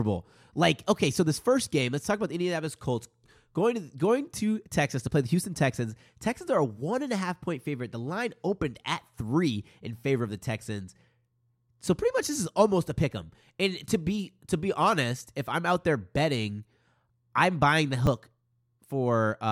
favorable. Like, okay, so this first game, let's talk about the Indianapolis Colts going to going to Texas to play the Houston Texans. Texans are a one and a half point favorite. The line opened at three in favor of the Texans. So pretty much this is almost a pick 'em. And to be to be honest, if I'm out there betting, I'm buying the hook for